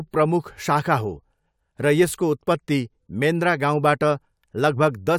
प्रमुख शाखा हो र यसको उत्पत्ति मेन्द्रा गाउँबाट लगभग दस